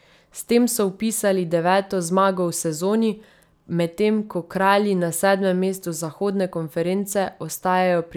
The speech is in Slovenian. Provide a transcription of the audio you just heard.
S tem so vpisali deveto zmago v sezoni, medtem ko Kralji na sedmem mestu zahodne konference ostajajo